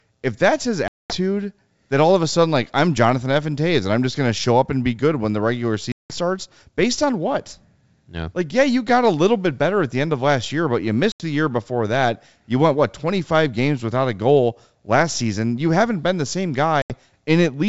if that's his attitude, that all of a sudden, like I'm Jonathan F. and and I'm just gonna show up and be good when the regular season starts. Based on what? Yeah. Like, yeah, you got a little bit better at the end of last year, but you missed the year before that. You went what 25 games without a goal last season, you haven't been the same guy in at